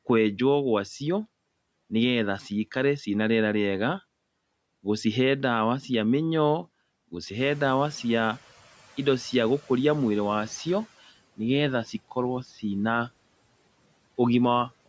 kwenjwo gwacio nĩgetha ciikare cina rĩera rĩega, gũcihe ndawa cia mĩnyoo, gũcihe ndawa cia indo cia gũkũria mwĩrĩ wacio, nĩgetha cikorwo cina ũgima